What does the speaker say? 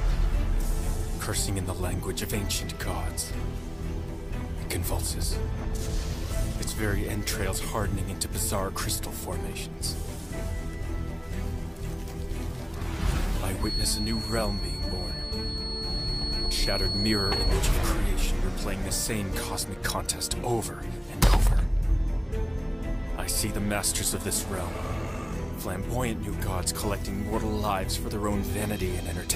cursing in the language of ancient gods. It convulses, its very entrails hardening into bizarre crystal formations. I witness a new realm being born. Shattered mirror image of creation replaying the same cosmic contest over and over. I see the masters of this realm, flamboyant new gods collecting mortal lives for their own vanity and